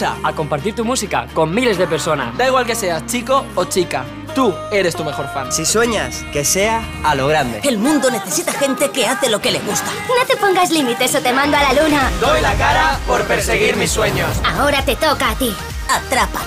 a compartir tu música con miles de personas. Da igual que seas chico o chica, tú eres tu mejor fan. Si sueñas, que sea a lo grande. El mundo necesita gente que hace lo que le gusta. No te pongas límites o te mando a la luna. Doy la cara por perseguir mis sueños. Ahora te toca a ti. Atrapa